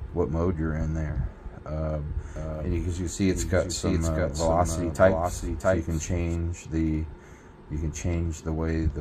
what mode you're in there. Um, and you, as you can see, it's got some uh, velocity types. So you can change the you can change the way the